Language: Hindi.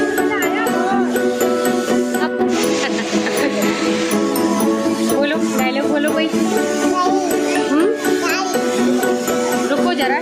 पहले बोलो कोई हम्म? रुको जरा